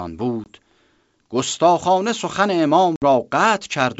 بود گستاخانه سخن امام را قطع کرد